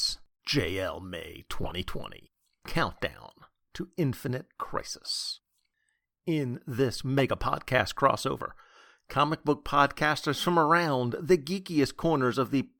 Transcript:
JL May 2020 Countdown to Infinite Crisis. In this mega podcast crossover, comic book podcasters from around the geekiest corners of the